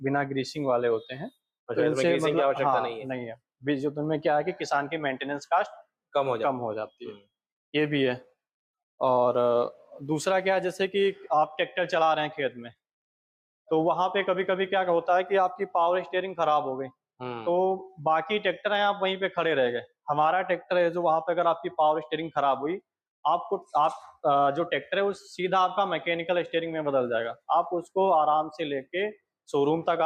बिना ग्रीसिंग वाले होते हैं अच्छा, तो इनसे मतलब आवश्यकता हाँ, नहीं है नहीं है बीज में क्या है कि किसान की मेंटेनेंस कास्ट कम हो कम हो जाती है हम्म। ये भी है और uh, दूसरा क्या है जैसे कि आप ट्रैक्टर चला रहे हैं खेत में तो वहां पे कभी कभी क्या होता है कि आपकी पावर स्टेयरिंग खराब हो गई तो बाकी ट्रैक्टर है आप वहीं पे खड़े रह गए हमारा ट्रैक्टर है जो वहाँ पे अगर आपकी पावर स्टेयरिंग खराब हुई आपको आप जो ट्रैक्टर है वो सीधा आपका मैकेनिकल स्टेयरिंग में बदल जाएगा आप उसको आराम से लेके शोरूम तक